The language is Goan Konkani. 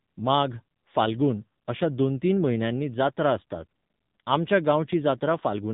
माघ, फाल्गून, अश्या दोन तीन म्हयन्यांनी जात्रा आसतात. आमच्या गांवची जात्रा फाल्गुनांत